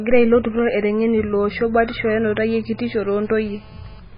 Egira ilo tururr aiteng'en ilo oosho batisho enutai ekitisho too ntoyie